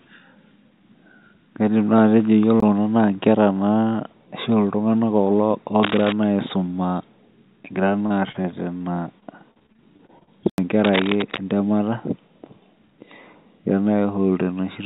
kaidim naa atejo iyiolo kuna naa inkera ashu iltung'anak aisuma egira naa arerena tengaraki entemata egira naa ai hold enoshi